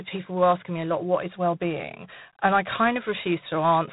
people were asking me a lot, "What is well-being?" And I kind of refused to answer